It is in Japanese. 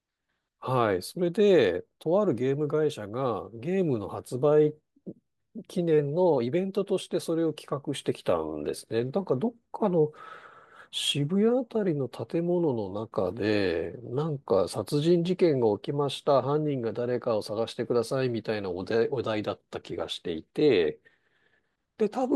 はい。それで、とあるゲーム会社がゲームの発売記念のイベントとしてそれを企画してきたんですね。なんかどっかの渋谷あたりの建物の中で、なんか殺人事件が起きました。犯人が誰かを探してくださいみたいなお題、お題だった気がしていて、で、多